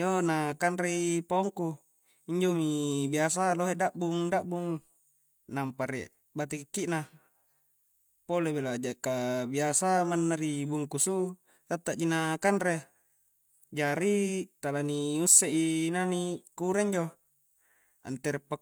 injo na kanrei paongku, injomi biasa lohe dakbung-dakbung nampa rie' bate kikki' na pole bela, jeka biasa manna ri bungkusu tatta ji na kanre jari tala ni usse i nani kura injo, antere